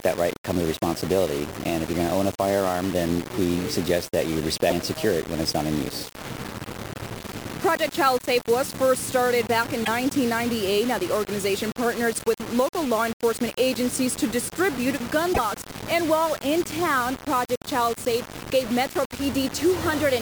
that right comes a responsibility. And if you're going to own a firearm, then we suggest that you respect it and secure it when it's not in use. Project Child Safe was first started back in 1998. Now, the organization partners with local law enforcement agencies to distribute gun locks. And while in town, Project Child Safe gave Metro PD